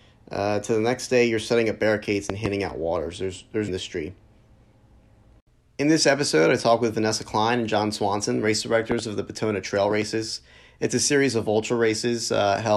uh, to the next day you're setting up barricades and handing out waters. There's, there's industry. In this episode, I talk with Vanessa Kline and John Swanson, race directors of the Batona Trail Races. It's a series of ultra races uh, held